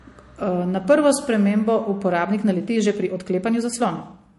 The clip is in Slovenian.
Na prvo spremembo uporabnik naleti že pri odklepanju zaslona.